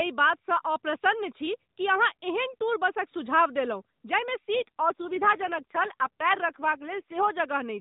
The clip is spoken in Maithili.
एहि बातसँ अप्रसन्न छी कि अहाँ एहन टूर बसक सुझाव देलहुँ जाहिमे सीट असुविधाजनक छल आ पैर रखबाक लेल सेहो जगह नहि